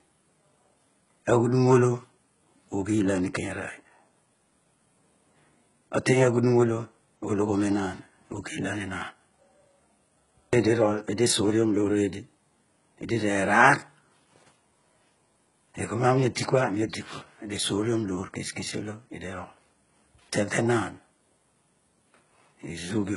roa- ghudurolo oghilan ikeyarooy ateny agho duro olo oghilan ikeyarooy otery aghuduromolo oghirian ehaan, eedi irol eedi esorion lor eedi eedi deraagh teghoroo aaro, odikua aarol, odikua, esorwro loor kesi kesi olo eedi irol sebh tehaan ezuughioro